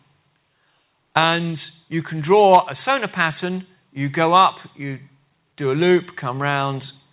And you can draw a sona pattern. You go up, you do a loop, come round,